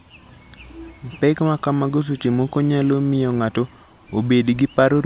Pek ma kamago seche moko nyalo miyo ng'ato obed gi parruok